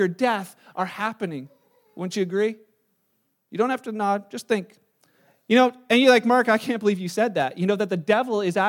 death are happening. Wouldn't you agree? You don't have to nod, just think. You know, and you're like, Mark, I can't believe you said that. You know, that the devil is